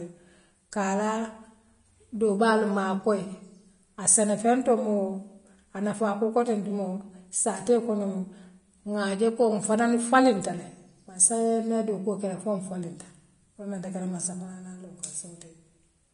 kaa laanaŋ doo ba le maakoy assele feŋ to muŋ a nafaa fo kotenti muŋ saate ko ŋa muŋ ŋaa jee koo wo fanaŋ faliŋ tale mansayee naye dooko kele mfanŋo faliŋta woole ňoonta kela mansataa la dokoo donku assee woo